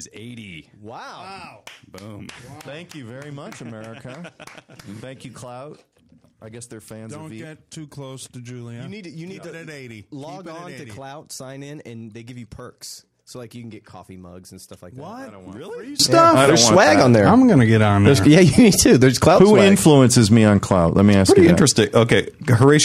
is 80. Wow. Wow. Boom. Wow. Thank you very much, America. Thank you, Klout. I guess they're fans Don't of Don't get too close to Julian. You need to, you need to at 80. log on to Klout, sign in, and they give you perks. So like you can get coffee mugs and stuff like that. What? really? Free stuff? Yeah, There's swag that. on there. I'm gonna get on there. There's, yeah, you need to. There's clout. Who swag. influences me on Klout? Let me ask. Pretty you interesting. That. Okay, Horatio's